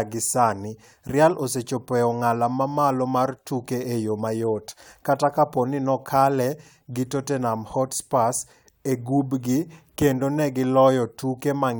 gi sani, Real osechopo e ong'ala mamalo mar tukego e yoo mayot, kata kapo ni nokaale gi Tottenham Hotspur e gubgi - kendo negi loyo tuke